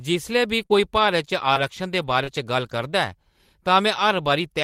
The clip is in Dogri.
जिसलै बी कोई भारत च आरक्षण दे बारे च गल्ल करदा ऐ तां में हर बारी